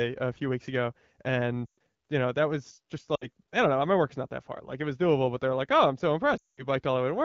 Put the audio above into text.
a few weeks ago, and you know that was just like I don't know, my work's not that far. Like it was doable, but they're like, oh, I'm so impressed biked all the way to